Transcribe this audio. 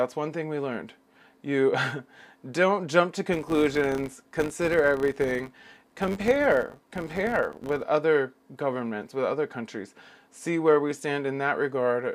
that's one thing we learned you don't jump to conclusions, consider everything, compare, compare with other governments, with other countries, see where we stand in that regard.